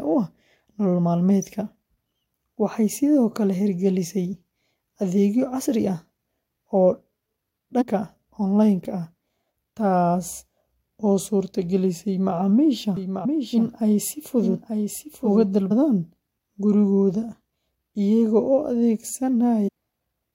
u ah nolol maalmeedka; waxay sidoo kale hirgelisay adeegyo casri ah oo dhanka online-ka ah, taas oo u suurto gelisay macaamiisha in ay si fudud uga dalbadaan gurigooda iyaga oo adeegsanaya.